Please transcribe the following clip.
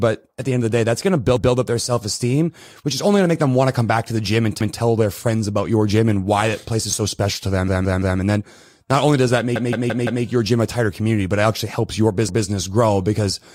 But at the end of the day, that's going to build up their self esteem, which is only going to make them want to come back to the gym and tell their friends about your gym and why that place is so special to them. And then not only does that make your gym a tighter community, but it actually helps your business grow because